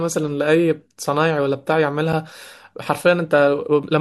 مثلا لأي صنايعي ولا بتاع يعملها حرفيا أنت لما